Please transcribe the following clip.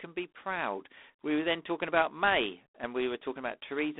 can be proud. We were then talking about May and we were talking about Theresa